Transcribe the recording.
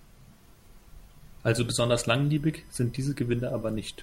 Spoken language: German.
Also besonders langlebig sind diese Gewinde aber nicht.